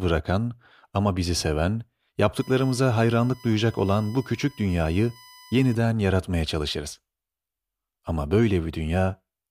bırakan ama bizi seven, yaptıklarımıza hayranlık duyacak olan bu küçük dünyayı yeniden yaratmaya çalışırız. Ama böyle bir dünya